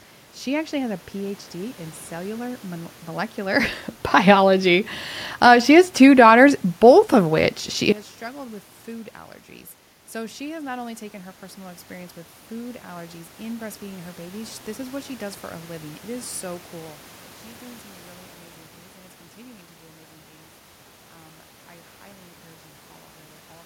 She actually has a PhD in cellular mon- molecular biology. Uh, she has two daughters, both of which she has struggled with food allergies. So she has not only taken her personal experience with food allergies in breastfeeding her babies, this is what she does for a living. It is so cool. She's doing some really amazing things and is continuing to do amazing things. Um, I highly encourage you to follow her there. All of